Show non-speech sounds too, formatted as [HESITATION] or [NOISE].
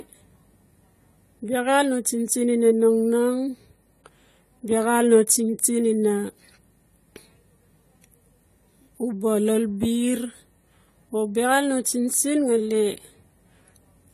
biaxel no tsiimtsiim nongnong biaxel tsiimtsiim [HESITATION] luolberi o biaxal no tsimtsim